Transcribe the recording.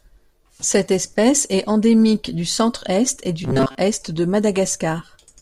Cette espèce est endémique du centre-Est et du Nord-Est de Madagascar.